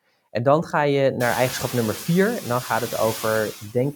En dan ga je naar eigenschap nummer vier. En dan gaat het over denken